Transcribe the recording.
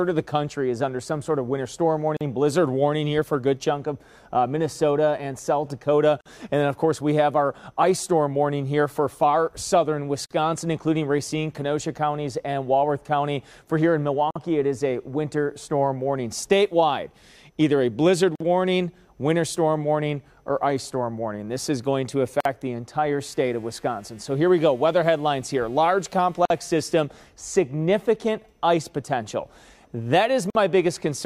of the country is under some sort of winter storm warning, blizzard warning here for a good chunk of uh, Minnesota and South Dakota. And then, of course, we have our ice storm warning here for far southern Wisconsin, including Racine, Kenosha counties, and Walworth County. For here in Milwaukee, it is a winter storm warning statewide either a blizzard warning, winter storm warning, or ice storm warning. This is going to affect the entire state of Wisconsin. So here we go. Weather headlines here. Large complex system, significant ice potential. That is my biggest concern